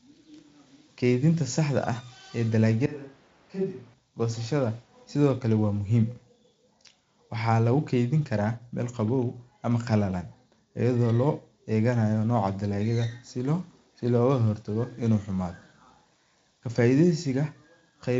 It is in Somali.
kedhinta saxda ah kadiib gosashaada sithokale waa muhiim waxaa lagu kedhin karaa dul qawow ama qalalan iyadha oo lo eganayo dalagyaada sitha loga hortago, kafaideysiga